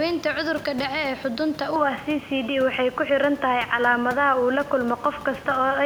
Daawaynta cudurka dhexe ee xudunta u ah (CCD) waxay ku xidhan tahay calaamadaha uu la kulmo qof kasta oo